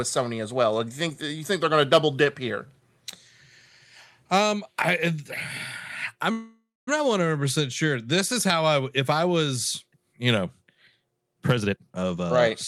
Sony as well? Or do you think you think they're going to double dip here? Um, I, I'm not 100 percent sure. This is how I, if I was, you know, president of uh, right.